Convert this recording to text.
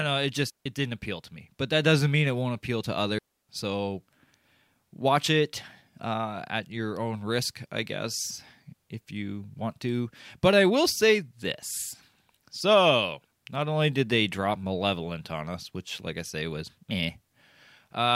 know, it just it didn't appeal to me. But that doesn't mean it won't appeal to others. So watch it uh, at your own risk, I guess, if you want to. But I will say this. So not only did they drop Malevolent on us, which, like I say, was eh. Uh,